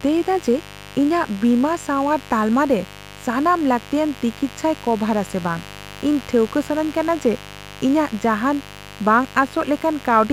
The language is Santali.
ᱮᱫᱟ ᱡᱮ ᱤᱧᱟᱹᱜ ᱵᱤᱢᱟ ᱥᱟᱶᱟᱨ ᱛᱟᱞᱢᱟ ᱨᱮ ᱥᱟᱱᱟᱢ ᱞᱟᱹᱠᱛᱤᱭᱟᱱ ᱛᱤᱠᱤᱪᱪᱷᱟᱭ ᱠᱚᱵᱷᱟᱨᱼᱟ ᱥᱮ ᱵᱟᱝ ᱾ ᱤᱧ ᱴᱷᱟᱹᱠᱟᱹ ᱥᱟᱱᱟᱧ ᱠᱟᱱᱟ ᱡᱮ ᱤᱧᱟᱜ ᱡᱟᱦᱟᱱ ᱵᱟᱝ ᱟᱸᱥᱚᱜ ᱞᱮᱠᱟᱱ ᱠᱟᱹᱣᱰᱤ